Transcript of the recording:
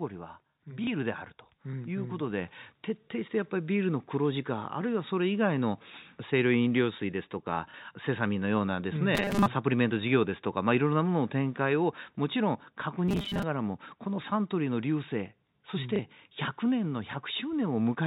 りはビールであるということで、うんうん、徹底してやっぱりビールの黒字化あるいはそれ以外の清涼飲料水ですとかセサミンのようなですね、うんうん、まあ、サプリメント事業ですとか、まあ、いろいろなものの展開をもちろん確認しながらもこのサントリーの流星そして100年の100周年を迎